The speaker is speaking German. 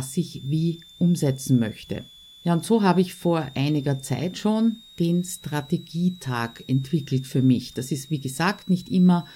ich wie umsetzen möchte. Ja, und so habe ich vor einiger Zeit schon den Strategietag entwickelt für mich. Das ist, wie gesagt, nicht immer